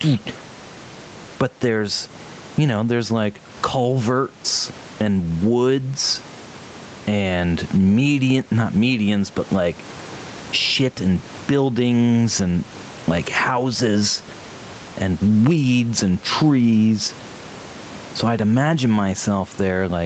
But there's you know, there's like culverts and woods and median not medians, but like shit and buildings and like houses and weeds and trees. So I'd imagine myself there like